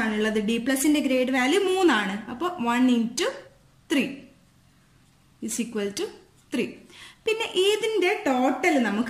ആണുള്ളത് ഡി പ്ലസിൻ്റെ grade value മൂന്നാണ് അപ്പോൾ one into three is equal to three പിന്നെ ഇതിൻ്റെ ടോട്ടൽ നമുക്ക്